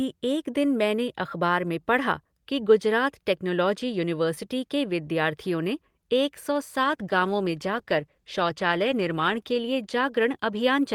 एक दिन मैंने अख़बार में पढ़ा कि गुजरात टेक्नोलॉजी यूनिवर्सिटी के विद्यार्थियों ने एक सौ सात गाँवों में जाकर शौचालय निर्माण के लिये जागरण अभियान